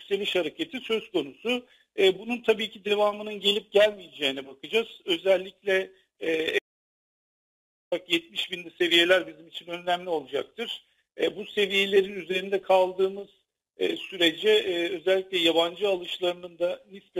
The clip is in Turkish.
yükseliş hareketi söz konusu. E, bunun tabii ki devamının gelip gelmeyeceğine bakacağız. Özellikle e, endeks 70 binli seviyeler bizim için önemli olacaktır. E, bu seviyelerin üzerinde kaldığımız e, sürece e, özellikle yabancı alışlarının da